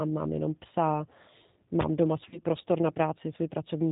mám jenom psa Mám doma svůj prostor na práci, svůj pracovní